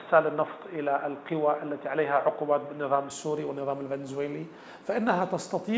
إرسال النفط إلى القوى التي عليها عقوبات بالنظام السوري والنظام الفنزويلي فإنها تستطيع